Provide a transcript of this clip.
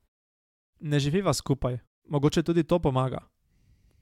Ne živiva skupaj, mogoče tudi to pomaga.